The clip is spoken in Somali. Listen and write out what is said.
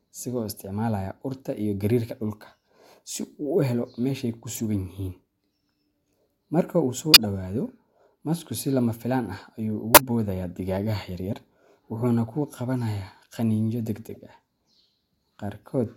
isagoo isticmaalaya urta iyo gariirka dhulka si uu u helo meeshay ku sugan yihiin. Marka uu u soo dhowaado, masku si lama filaan ah ayuu ugu boodayaa digaagga yaryar, wuxuuna ku qabanayaa qaniinyo degdeg ah. Qaarkood